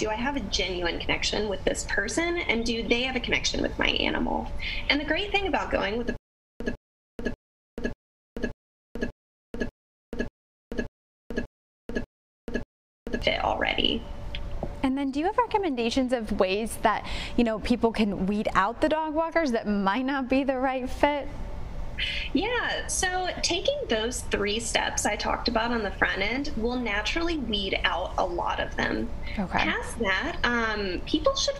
do I have a genuine connection with this person and do they have a connection with my animal? And the great thing about going with a fit already. And then do you have recommendations of ways that, you know, people can weed out the dog walkers that might not be the right fit? Yeah, so taking those three steps I talked about on the front end will naturally weed out a lot of them. Okay. Past that, um, people should